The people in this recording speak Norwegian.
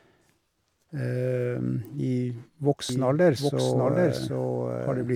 I voksen alder så har det